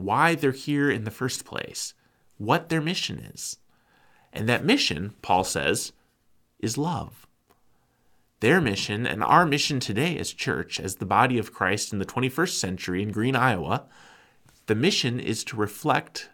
why they're here in the first place, what their mission is. And that mission, Paul says, is love. Their mission and our mission today as church, as the body of Christ in the 21st century in Greene, Iowa, the mission is to reflect